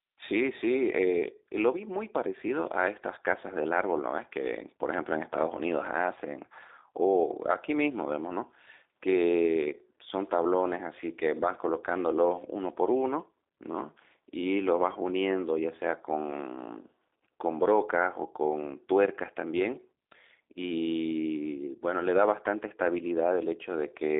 Sí, sí, eh, lo vi muy parecido a estas casas del árbol, ¿no? Es que, por ejemplo, en Estados Unidos hacen, o aquí mismo, vemos, ¿no? Que son tablones así que vas colocándolos uno por uno, ¿no? Y los vas uniendo, ya sea con, con brocas o con tuercas también. Y bueno, le da bastante estabilidad el hecho de